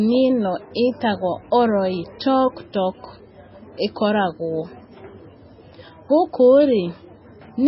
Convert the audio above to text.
ĩno ĩtagwo Oloitoktok ĩkoragwo. Gũkũ-rĩ, nĩ